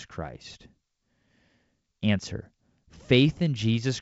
Christ? Answer Faith in Jesus